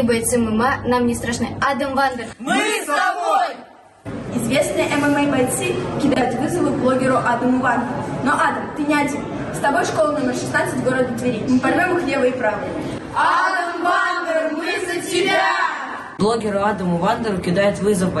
бойцы ММА нам не страшны. Адам Вандер, мы с тобой! Известные ММА-бойцы кидают вызовы блогеру Адаму Вандеру. Но, Адам, ты не один. С тобой школа номер 16 города Твери. Мы порвем их лево и право. Адам! Блогеру Адаму Вандеру кидает вызов